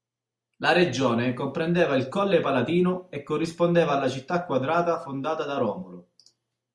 La regione comprendeva il colle Palatino e corrispondeva alla città quadrata fondata da Romolo.